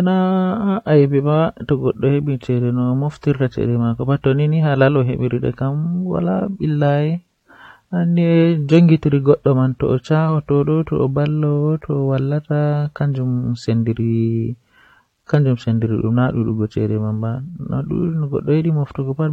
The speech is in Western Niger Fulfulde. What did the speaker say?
mi ɓurɗaa wawuki kannjum woni Miɗo waɗi ɗum ko basketball, ngam mi jogii keewal e jaangugol. Miɗo yiɗi njogii waawugol faalaa kala buggol e jeewtude ko laaɓɗe, tawi mi faala waawugol e jogguɗe. Miɗo yiɗi